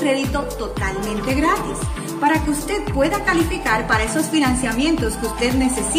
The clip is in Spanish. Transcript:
crédito totalmente gratis para que usted pueda calificar para esos financiamientos que usted necesita